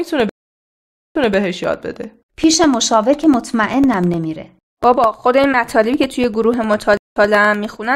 میتونه بهش یاد بده پیش مشاور که مطمئنم نمیره بابا خود این مطالبی که توی گروه مطالعه میخونن